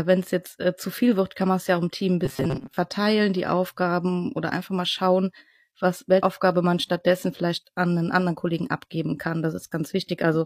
wenn es jetzt äh, zu viel wird, kann man es ja im Team ein bisschen verteilen, die Aufgaben oder einfach mal schauen, was, welche Aufgabe man stattdessen vielleicht an einen anderen Kollegen abgeben kann. Das ist ganz wichtig. Also